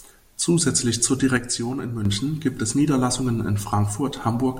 Zusätzlich zur Direktion in München gibt es Niederlassungen in Frankfurt, Hamburg,